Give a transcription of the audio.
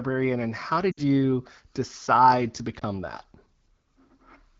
librarian and how did you decide to become that?